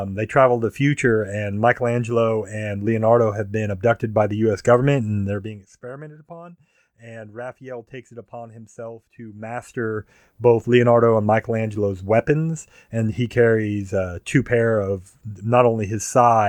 they travel the future, and Michelangelo and Leonardo have been abducted by the U.S. government, and they're being experimented upon. And Raphael takes it upon himself to master both Leonardo and Michelangelo's weapons, and he carries uh, two pair of not only his sai,